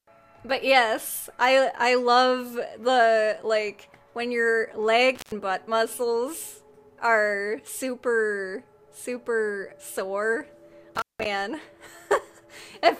But yes, I I love the like when your leg and butt muscles are super super sore. man. it